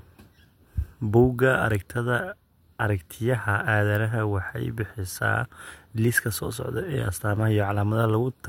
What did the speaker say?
Bugga Aragtiyaha Aadanaha waxay bixisaa liiska soo socda ee astamaaha iyo calaamadaha loogu